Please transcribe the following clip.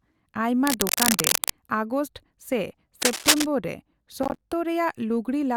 ᱟᱭᱢᱟ ᱫᱳᱠᱟᱱ ᱨᱮ ᱟᱜᱚᱥᱴ ᱥᱮ ᱥᱮᱯᱴᱮᱢᱵᱚᱨᱮ ᱥᱚᱨᱛᱚ ᱨᱮᱭᱟᱜ ᱞᱩᱜᱲᱤᱼᱞᱟᱯᱚ